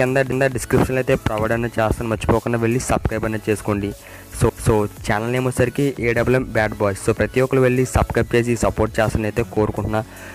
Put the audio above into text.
కింద డిస్క్రిప్షన్లో అయితే ప్రొవైడ్ అనేది చేస్తాను మర్చిపోకుండా వెళ్ళి సబ్స్క్రైబ్ అనేది చేసుకోండి సో ఛానల్ నేమ్ వచ్చేసరికి ఏడబ్ల్యూఎం బ్యాడ్ బాయ్స్ సో ప్రతి ఒక్కరు వెళ్ళి సబ్స్క్రైబ్ చేసి సపోర్ట్ చేస్తానని అయితే కోరుకుంటున్నా